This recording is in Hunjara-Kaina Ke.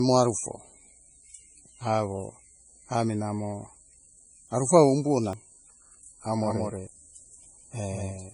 arufo awo amo namo arufo humbuona e